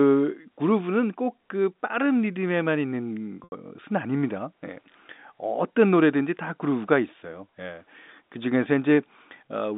그 그루브는 꼭 그 빠른 리듬에만 있는 것은 아닙니다. 예. 어떤 노래든지 다 그루브가 있어요. 예. 그 중에서 이제 어,